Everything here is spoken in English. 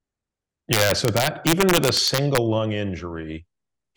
yeah so that even with a single lung injury